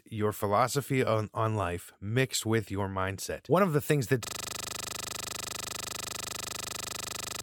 your philosophy on, on life mixed with your mindset. One of the things that